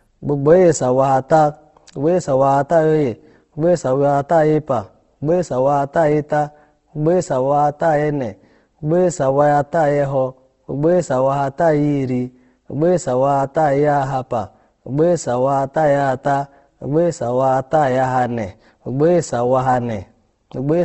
gbogbo oye sawahata, gbogbo oye sawahata ayoye, gbogbo oye sawahata ayepa, gbogbo oye sawahata ayeta, gbogbo oye sawahata ayene, gbogbo oye sawahata ayeho, gbogbo oye sawahata ayihiri, gbogbo oye sawahata ayahapa, gbogbo oye sawahata ayahata, gbogbo oye sawahata ayahane, gbogbo oye sawahane, gbogbo oye